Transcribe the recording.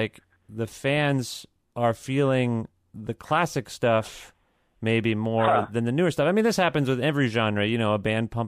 like the fans are feeling the classic stuff maybe more uh. than the newer stuff. I mean, this happens with every genre, you know, a band